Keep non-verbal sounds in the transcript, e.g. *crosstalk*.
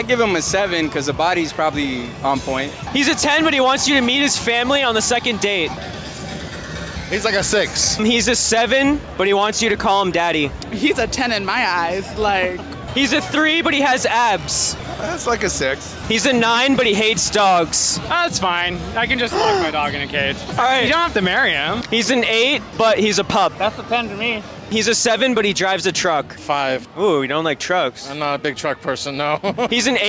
give him a seven because the body's probably on point. He's a 10, but he wants you to meet his family on the second date. He's like a six. He's a seven, but he wants you to call him daddy. He's a 10 in my eyes. Like, he's a three, but he has abs. That's like a six. He's a nine, but he hates dogs. That's fine. I can just lock my dog in a cage. All right. You don't have to marry him. He's an eight, but he's a pup. That's a ten to me. He's a seven, but he drives a truck. Five. Ooh, you don't like trucks. I'm not a big truck person, no. *laughs* he's an